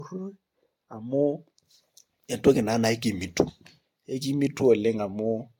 iltururi amu entoki naa na ekimitu ,ekimitu amu